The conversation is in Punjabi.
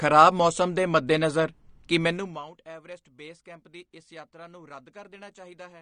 ਖ਼ਰਾਬ ਮੌਸਮ ਦੇ ਮੱਦੇਨਜ਼ਰ, ਕੀ ਮੈਨੂੰ ਮਾਊਂਟ ਐਵਰੈਸਟ ਬੇਸ ਕੈਂਪ ਦੀ ਇਸ ਯਾਤਰਾ ਨੂੰ ਰੱਦ ਕਰ ਦੇਣਾ ਚਾਹੀਦਾ ਹੈ?